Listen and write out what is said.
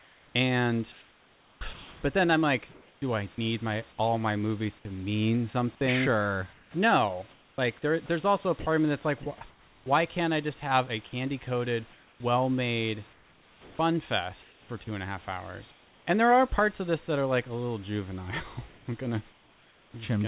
and but then I'm like, do I need my all my movies to mean something? Sure. No, like there, there's also a part of me that's like, wh- why can't I just have a candy coated, well made fun fest for two and a half hours. And there are parts of this that are like a little juvenile. I'm gonna I'm chim gonna,